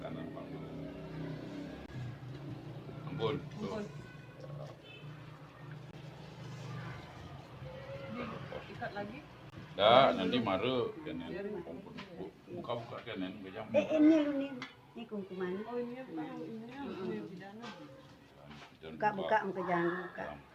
kanan panglu. Ambon. Ikat lagi. Dah, nanti maru kenen buka buka kenen kejam. Eh ini eh, lu nih nih kumpulan. Oh ini apa? Ini apa? Buka buka muka jangan buka. Buka.